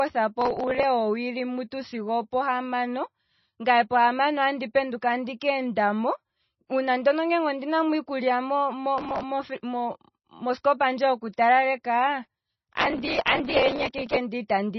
kothapo uule wo wili mutu sigo opo hamano, ngaye pohamano andi penduka andi keendamo, uuna ndono ngeenge ondina iikulya mo- mo- mo- mo freez mosikopa handje hoku ta laleka, andi andi inyeke ike ndele tandi